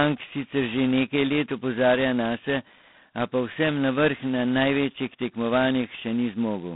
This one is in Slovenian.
sicer že nekaj let opozarja nase, a povsem na vrh na največjih tekmovanjih še ni zmogel.